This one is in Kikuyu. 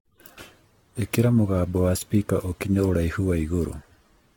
ikira mugambo wa spika ukinye ũraihu wa igũrũ